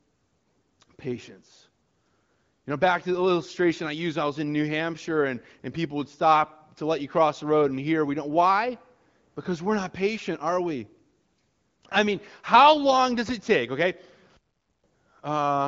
patience. You know, back to the illustration I used, I was in New Hampshire and, and people would stop to let you cross the road, and here we don't. Why? Because we're not patient, are we? I mean, how long does it take, okay? Uh,